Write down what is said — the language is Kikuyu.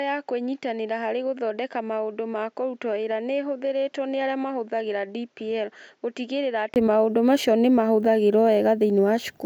ya kwĩnyitanĩra harĩ gũthondeka maũndũ ma kũrutwo wĩra nĩ ĩhũthĩrĩtwo nĩ arĩa mahũthagĩra DPL gũtigĩrĩra atĩ maũndũ macio nĩ mahũthagĩrũo wega thĩinĩ wa cukuru.